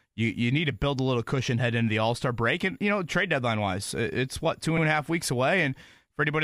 you you need to build a little cushion head into the All Star break, and you know trade deadline wise, it's what two and a half weeks away. And for anybody